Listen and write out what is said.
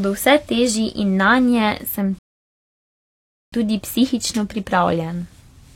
bodo vse težji in nanje sem tudi psihično pripravljen.